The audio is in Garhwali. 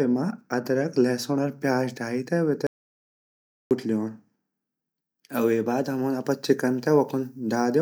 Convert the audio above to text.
अदरक लहसुन अर प्याज ढाई ते वेते भूट ल्योनड अर वेगा बाद हमुन अपा चिकन ते वख उन ढाल